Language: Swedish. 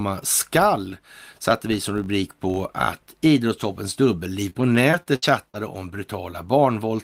skall, satte vi som rubrik på att Idrottstoppens dubbelliv på nätet chattade om brutala barnvåldtäkter.